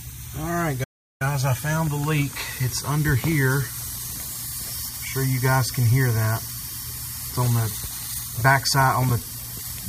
Alright guys, I found the leak. It's under here. I'm sure you guys can hear that. It's on the backside on the